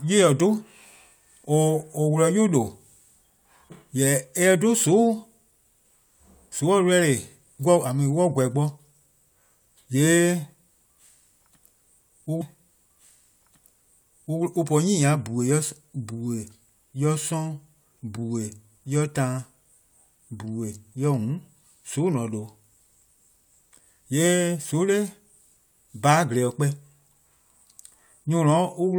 'yli-eh 'dhu or 'wluh 'yu :due'. Jorwor: :mor eh 'dhu :soon' :mor on ku deh 'jeh, :yee' an po gehn+-a :bhue' yor 'sororn, :bhue' yor taan, :bhue' yor :mm' :soon ön :ne-a :due'. :yee' :soon 'de bhaan gleh-dih 'kpor+. Nyor+ :ne-a 'o on